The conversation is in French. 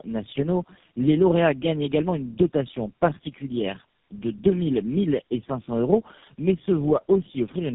nationaux, les lauréats gagnent également une dotation particulière de 2000, 1500 et 500 euros, mais se voient aussi offrir une